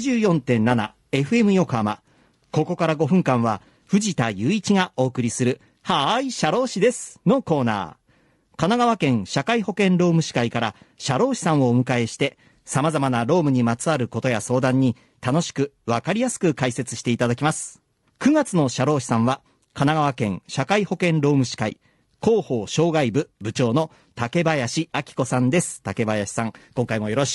84.7FM 横浜。ここから5分間は藤田雄一がお送りするはーい、社労士ですのコーナー。神奈川県社会保険労務士会から社労士さんをお迎えして、様々な労務にまつわることや相談に楽しく分かりやすく解説していただきます。9月の社労士さんは神奈川県社会保険労務士会広報障害部部長の竹林明子さんです竹林さん今回もよろし